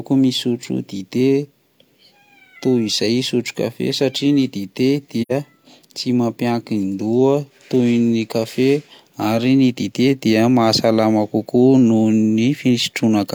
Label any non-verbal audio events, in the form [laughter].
misotro dite [noise] toy izay hisotro kafe satria ny dite dia tsy mampiankidoha toy ny kafe, ary ny dite dia mahasalama kokoa noho ny fisotrona